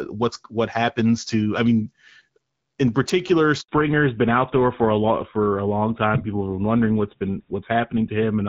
what's what happens to? I mean, in particular, Springer's been out there for a long for a long time. People have been wondering what's been what's happening to him and,